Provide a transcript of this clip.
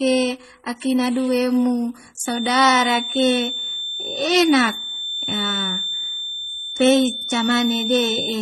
like akina duwe mu saudara ke enak ea pei camane de'e